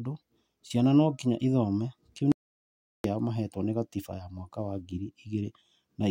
ciana no nginya ithome., kĩu kiao mahetwo nĩ gatiba ya mwaka wa ngiri igĩrĩ na